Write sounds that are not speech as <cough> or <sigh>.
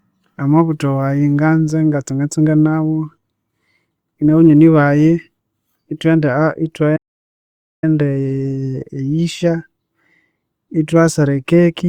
Amabuthwa wayi nganza ingatsangatsanga nawu nabanyonyi bayi. Ithwanda out- ithwaghenda <hesitation> eyihya ithwasara ecake.